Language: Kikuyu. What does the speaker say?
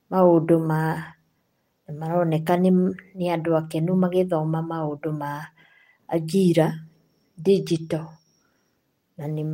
maũndũ ma maroneka nĩ andũ akenu magĩthoma Ajira digital na nĩ